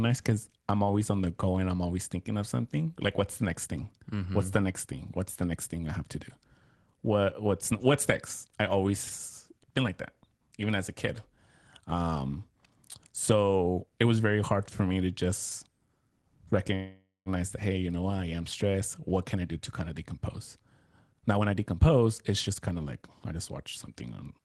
because I'm always on the go and I'm always thinking of something. Like, what's the next thing? Mm-hmm. What's the next thing? What's the next thing I have to do? What What's What's next? I always been like that, even as a kid. Um, so it was very hard for me to just recognize that hey, you know what? I am stressed. What can I do to kind of decompose? Now, when I decompose, it's just kind of like I just watched something on